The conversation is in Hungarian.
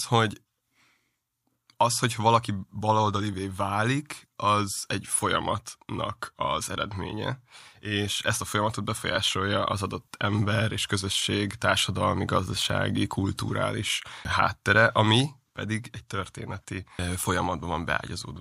hogy az, hogy valaki baloldalivé válik, az egy folyamatnak az eredménye, és ezt a folyamatot befolyásolja az adott ember és közösség társadalmi, gazdasági, kulturális háttere, ami pedig egy történeti folyamatban van beágyazódva.